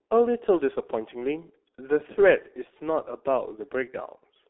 a little disappointingly the thread is not about the breakdowns